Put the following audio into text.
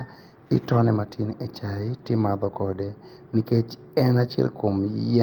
itone matin e chae timadho kode nikech en achiel kuom yien